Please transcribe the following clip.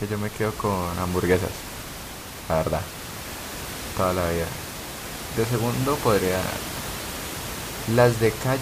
que yo me quedo con hamburguesas, la verdad, toda la vida. De segundo podría... Las de calle,